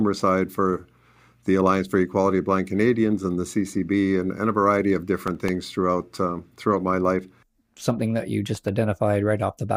side for the Alliance for Equality of Blind Canadians and the CCB and, and a variety of different things throughout um, throughout my life. Something that you just identified right off the